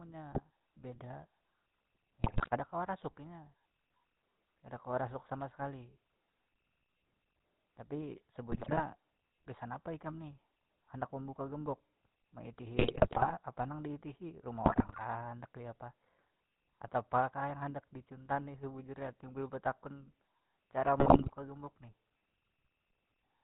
amunnya beda ya kada kawa rasuk inya kada kawa rasuk sama sekali tapi sebujurnya gasan apa ikam nih handak mambuka gembok maitihi apa apa nang diitihi rumah orang kah handak di apa atau apa kah yang handak dicuntan nih sebujurnya timbul betakun cara mambuka gembok nih.